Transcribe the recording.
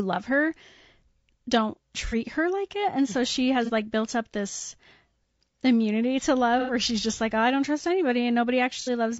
love her don't treat her like it. And mm. so she has like built up this immunity to love where she's just like, oh, I don't trust anybody and nobody actually loves